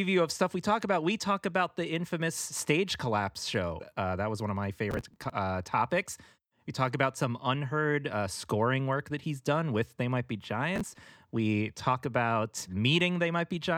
of stuff we talk about. We talk about the infamous stage collapse show. Uh, that was one of my favorite uh, topics. We talk about some unheard uh, scoring work that he's done with They Might Be Giants. We talk about meeting They Might Be